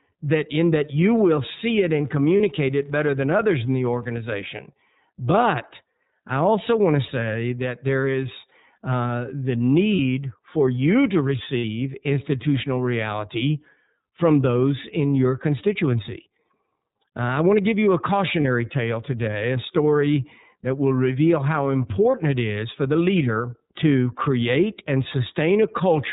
that in that you will see it and communicate it better than others in the organization. But I also want to say that there is uh, the need for you to receive institutional reality from those in your constituency. Uh, I want to give you a cautionary tale today, a story that will reveal how important it is for the leader to create and sustain a culture